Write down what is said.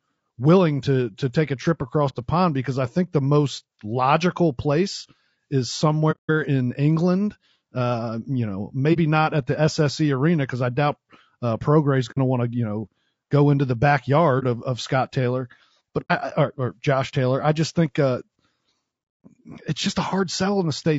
willing to to take a trip across the pond because I think the most logical place is somewhere in England. Uh, you know, maybe not at the SSE arena because I doubt uh, Prograis is going to want to you know go into the backyard of, of Scott Taylor, but I or, or Josh Taylor. I just think uh, it's just a hard sell in the states,